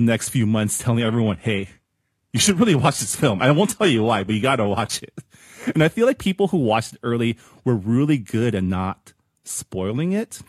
next few months telling everyone, "Hey, you should really watch this film." I won't tell you why, but you got to watch it. And I feel like people who watched it early were really good at not spoiling it